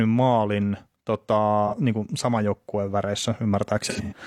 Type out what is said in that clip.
maalin tota, niin kuin saman joukkueen väreissä, ymmärtääkseni.